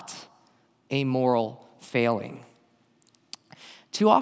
a moral failing. Too